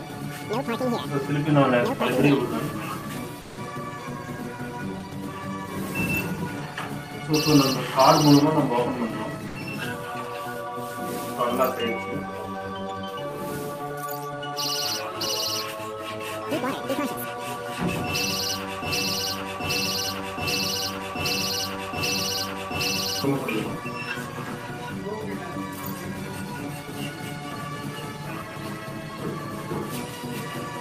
तो सिल्की ना है पलड़ी उधर तो तो ना कार मूलमा ना बहुत मतलब अंडा टाइप से Be quiet, be cautious.